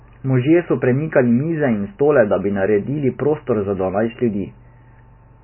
Možje so premikali mize in stole, da bi naredili prostor za dvanajst ljudi.